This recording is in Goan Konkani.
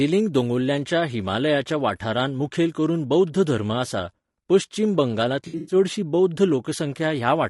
दोंगुल्ल्यांच्या हिमालयाच्या वाठारांत मुखेल करून बौध्द धर्म आसा, पश्चीम बंगालांतली चडशी बौध्द लोकसंख्या ह्या